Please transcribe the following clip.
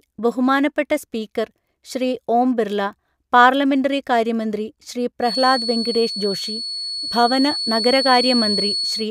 ബഹുമാനപ്പെട്ട speaker Shri Om Birla, parliamentary കാര്യമന്ത്രി ശ്രീ പ്രഹ്ലാദ് വെങ്കിടേഷ് ജോഷി, ഭവന, നഗരകാര്യ മന്ത്രി ശ്രീ